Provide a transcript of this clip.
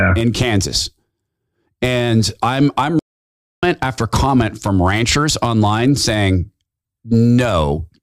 in Kansas. And I'm I'm comment after comment from ranchers online saying, no,